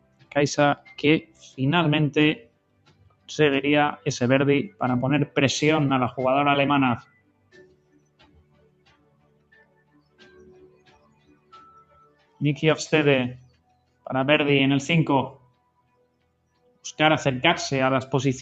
Kaisa que finalmente conseguiría ese Verdi para poner presión a la jugadora alemana. Niki Ofstede para Verdi en el 5 buscar acercarse a las posiciones